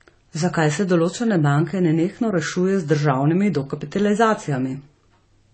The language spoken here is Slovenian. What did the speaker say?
Zakaj se določene banke nenehno rešuje z državnimi dokapitalizacijami?